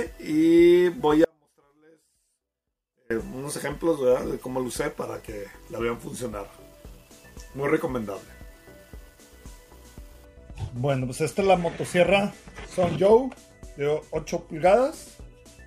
y voy a eh, unos ejemplos de cómo lo usé para que la vean funcionar. Muy recomendable. Bueno, pues esta es la motosierra Son Joe de 8 pulgadas